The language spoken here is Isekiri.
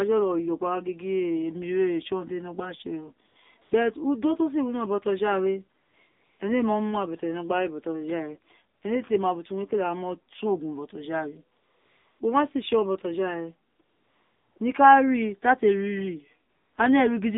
wa jòtò gba gingin tson urun we temí no̠ gba tsi éè ó udo tí osi winó bojawe énè éèmo ma ubo tí énè gha bojawe énè éè tsi mo ma bo tí énè gba mo̠ to botoja wo ma si tsọn bọtọjawe ní ubo tí énè gha we ni ko oẁùn a ri tí énè